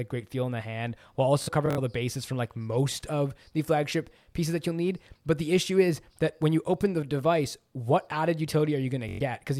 like great feel in the hand, while also covering all the bases from like most of the flagship pieces that you'll need. But the issue is that when you open the device, what added utility are you going to get? Because if